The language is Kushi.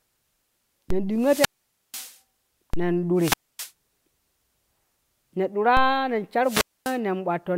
nen dingo nen duri, ne duu-raa nen shar nen bwattom